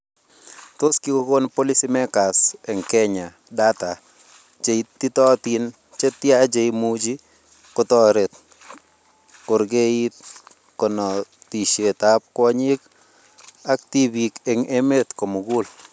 Tos kikokon policymakers eng kenya data che ititootin che tia cheimuchi kotoret korkeit konetishetab kwonyiik ak tibiik eng emet komugul